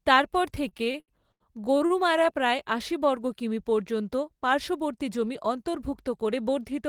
তারপর থেকে, গোরুমারা প্রায় আশি বর্গ কিমি পর্যন্ত পার্শ্ববর্তী জমি অন্তর্ভুক্ত করে বর্ধিত